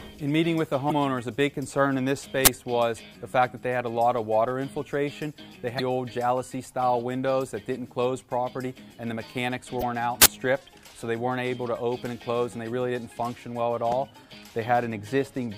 In meeting with the homeowners, a big concern in this space was the fact that they had a lot of water infiltration. They had old jalousie style windows that didn't close properly and the mechanics were worn out and stripped so they weren't able to open and close and they really didn't function well at all. They had an existing